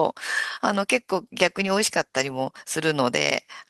あの、結構逆に美味しかったりもするので、